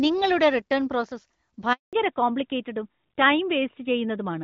നിങ്ങളുടെ return process ഭയങ്കര കോംപ്ലിക്കേറ്റഡും, ടൈം വേസ്റ്റ് ചെയ്യുന്നതുമാണ്.